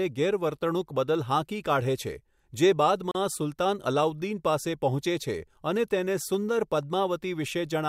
ગેરવર્તણૂક બદલ હાંકી કાઢે છે, જે બાદમાં સુલ્તાન અલાઉદ્દીન પાસે પહોંચે છે અને તેને સુંદર પદ્માવતી વિશે